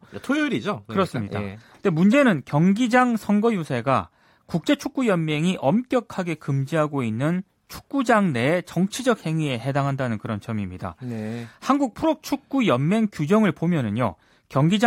그러니까 토요일이죠? 그러니까. 그렇습니다 예. 근데 문제는 경기장 선거 유세가 국제축구연맹이 엄격하게 금지하고 있는 축구장 내 정치적 행위에 해당한다는 그런 점입니다. 네. 한국 프로축구 연맹 규정을 보면은요. 경기장